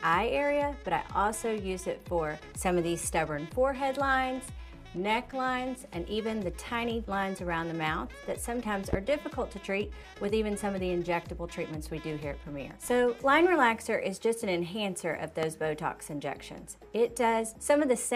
eye area, but I also use it for some of these stubborn forehead lines necklines, and even the tiny lines around the mouth that sometimes are difficult to treat with even some of the injectable treatments we do here at Premier. So Line Relaxer is just an enhancer of those Botox injections. It does some of the